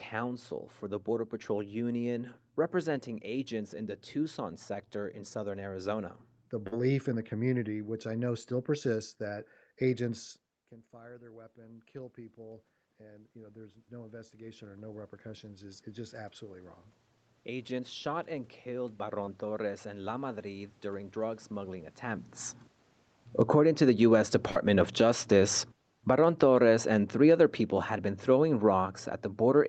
counsel for the Border Patrol Union, representing agents in the Tucson sector in southern Arizona the belief in the community, which I know still persists, that agents can fire their weapon, kill people, and you know there's no investigation or no repercussions is, is just absolutely wrong. Agents shot and killed Barron Torres and La Madrid during drug smuggling attempts. According to the U.S. Department of Justice, Barron Torres and three other people had been throwing rocks at the border agents